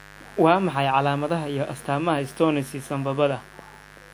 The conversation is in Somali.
Waa maxay calaamadaha iyo astaamaha stenosis sambabada?